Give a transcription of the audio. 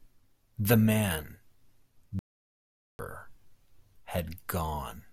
The man — murderer — had gone.